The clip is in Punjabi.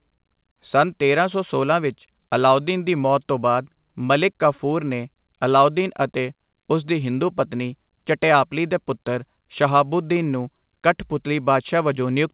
ਸੰਨ ਤੇਰਾਂ ਸੌ ਸੋਲ੍ਹਾਂ ਵਿੱਚ ਅਲਾਉਦੀਨ ਦੀ ਮੌਤ ਤੋਂ ਬਾਅਦ ਮਲਿਕ ਕਾਫ਼ੂਰ ਨੇ ਅਲਾਉਦੀਨ ਅਤੇ ਉਸ ਦੀ ਹਿੰਦੂ ਪਤਨੀ ਝਟਿਆਪਲੀ ਦੇ ਪੁੱਤਰ ਸ਼ਹਾਬੂਦੀਨ ਨੂੰ ਕਠਪੁਤਲੀ ਬਾਦਸ਼ਾਹ ਵਜੋਂ ਨਿਯੁਕਤ